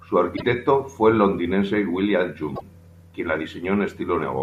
Su arquitecto fue el londinense William Young, quien la diseñó en estilo